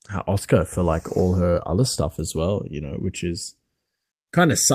uh, Oscar for like all her other stuff as well, you know, which is kind of